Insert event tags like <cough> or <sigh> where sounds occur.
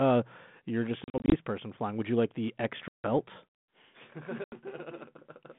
"Uh, you're just an obese person flying. Would you like the extra belt?" <laughs>